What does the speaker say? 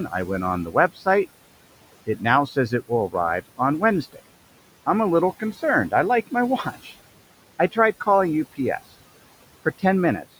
I went on the website. It now says it will arrive on Wednesday. I'm a little concerned. I like my watch. I tried calling UPS. For 10 minutes,